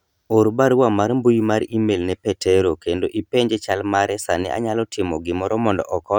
or barua mar mbui mar email ne petero kendo ipenje chal mare sani anyalo timo gimoro mondo okonye